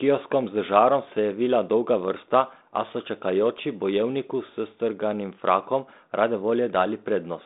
kioskom z žarom se je vila dolga vrsta, a so čakajoči bojevniku s strganim frakom rade volje dali prednost.